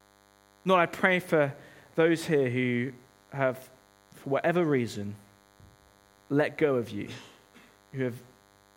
Lord, I pray for those here who have, for whatever reason, let go of you, who have